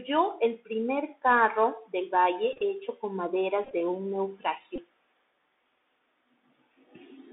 el primer carro del valle, hecho con maderas de un naufragio.